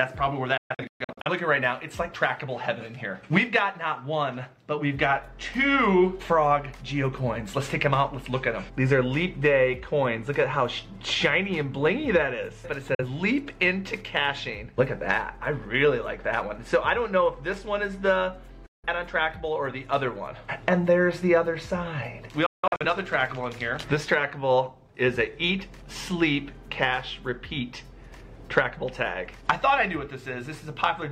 that's probably where that's gonna go. I'm looking right now, it's like trackable heaven in here. We've got not one, but we've got two frog geocoins. Let's take them out, let's look at them. These are leap day coins. Look at how sh shiny and blingy that is. But it says leap into caching. Look at that, I really like that one. So I don't know if this one is the add on trackable or the other one. And there's the other side. We also have another trackable in here. This trackable is a eat, sleep, cache repeat trackable tag. I thought I knew what this is. This is a popular